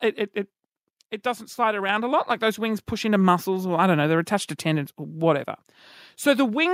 it, it, it it doesn't slide around a lot. Like those wings push into muscles, or I don't know, they're attached to tendons or whatever. So the wings